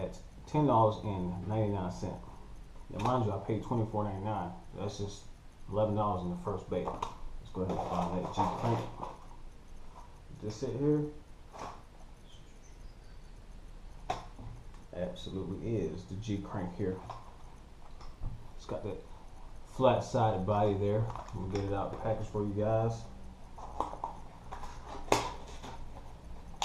at ten dollars and ninety nine cent. Now mind you, I paid twenty four ninety nine. 99 that's just eleven dollars in the first bait. Let's go ahead and find that G Crank. This it here. Absolutely is the G crank here. It's got that flat sided body there. We'll get it out the package for you guys.